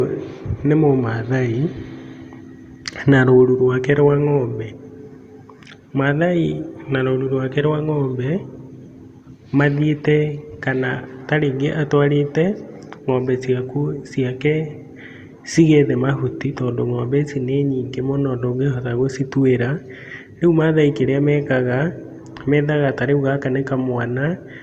nĩ mũmathai, na roru rwake rwa ngombe. Mathai na rũru rwake rwa ng'ombe mathiĩte kana ta rĩngĩ atwarĩte ng'ombe ciake cigethe mahuti tondũ ng'ombe ici nĩ nyingĩ mũno ndũngĩhota gũcituĩra. Rĩu mathai kĩrĩa mekaga, methaga ta rĩu gaka nĩ kamwana,